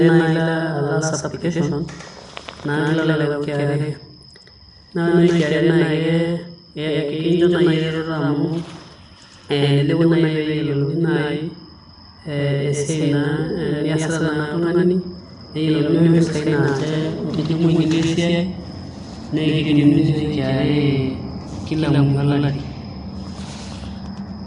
naa ailo aas application naa piilo Itayu KRA naa ore nai KRA naa ke kakincho nai eretoto amu ee eleleku nai peeyielouni nai ee esiae naa niyasita nai oltungani neyielouni nai impisai naanche intijingu itii esiae neekiriniuni sioshi KRA Kila musho olari.